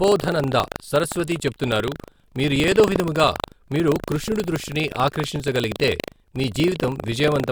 ప్రభొధనందా సరస్వతి చెపుతున్నారు మీరు ఏదో విధముగా మీరు కృష్ణుడి దృష్టిని ఆకర్షించగలిగితే మీ జీవితం విజయవంతమైంది.